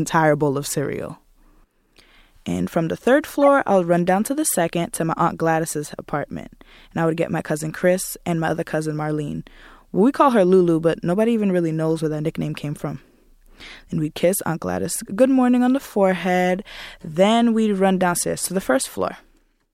entire bowl of cereal. And from the third floor, I would run down to the second to my Aunt Gladys's apartment. And I would get my cousin Chris and my other cousin Marlene. Well, we call her Lulu, but nobody even really knows where that nickname came from. And we'd kiss Aunt Gladys good morning on the forehead. Then we'd run downstairs to the first floor.